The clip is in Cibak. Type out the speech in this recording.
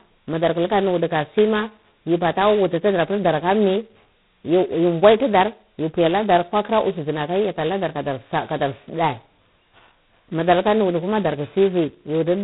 madarku luba nude kasima yi bata wuti tudar apir darka mi yi mbwoi tudar yi pwi aladar ko kira uhidza na kai yata ladar kada so kadar suma madar luka nuda kuma darku sivi yi wuti